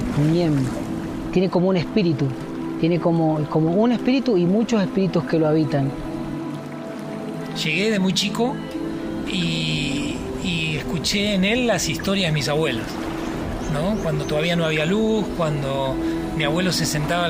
miembro Tiene como un espíritu, tiene como, un espíritu y muchos espíritus que lo habitan. Llegué de muy chico y, y escuché en él las historias de mis abuelos. ¿no? Cuando todavía no había luz, cuando mi abuelo se sentaba a